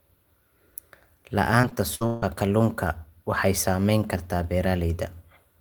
La'aanta suuqa kalluunka waxay saameyn kartaa beeralayda.